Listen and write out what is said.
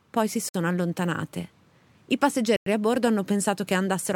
Poi si sono allontanate. I passeggeri a bordo hanno pensato che andassero